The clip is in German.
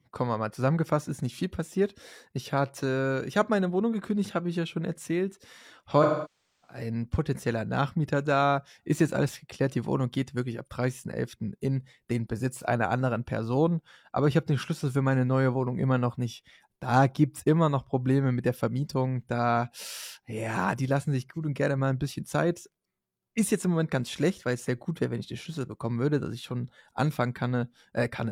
kommen wir mal. Zusammengefasst ist nicht viel passiert. Ich hatte, ich habe meine Wohnung gekündigt, habe ich ja schon erzählt. ein potenzieller Nachmieter da. Ist jetzt alles geklärt. Die Wohnung geht wirklich ab 30.11. in den Besitz einer anderen Person. Aber ich habe den Schlüssel für meine neue Wohnung immer noch nicht. Da gibt es immer noch Probleme mit der Vermietung. Da, ja, die lassen sich gut und gerne mal ein bisschen Zeit. Ist jetzt im Moment ganz schlecht, weil es sehr gut wäre, wenn ich den Schlüssel bekommen würde, dass ich schon anfangen kann, äh, kann,